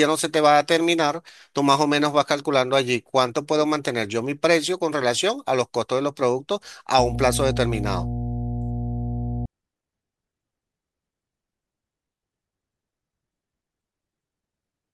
no se te va a terminar. Tú más o menos vas calculando allí cuánto puedo mantener yo mi precio con relación a los costos de los productos a un plazo determinado.